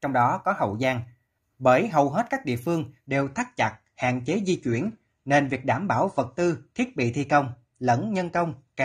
trong đó có Hậu Giang. Bởi hầu hết các địa phương đều thắt chặt, hạn chế di chuyển, nên việc đảm bảo vật tư, thiết bị thi công lẫn nhân công